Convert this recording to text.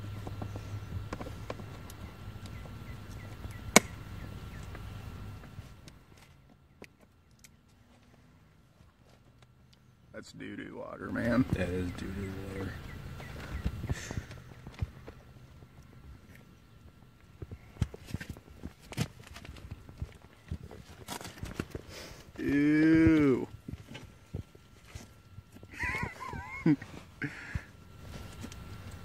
That's doo-doo water, man. That is doo-doo Ew.